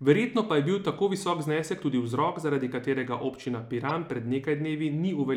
Verjetno pa je bil tako visok znesek tudi vzrok, zaradi katerega občina Piran pred nekaj dnevi ni